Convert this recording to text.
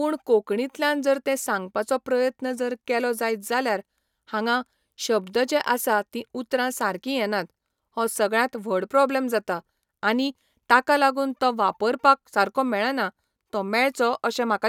पूण कोंकणींतल्यान जर ते सांगपाचो प्रयत्न जर केलो जायत जाल्यार हांगा शब्द जे आसा तीं उतरां सारकीं येनात हो सगळ्यांत व्हड प्रॉब्लम जाता आनी ताका लागून तो वापरपाक सारको मेळना तो मेळचो अशें म्हाका